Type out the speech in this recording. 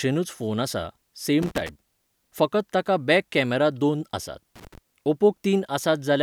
भशेनूच phone आसा, same type. फकत ताका बॅक कॅमरा दोन आसात. ओपोक तीन आसात जाल्यार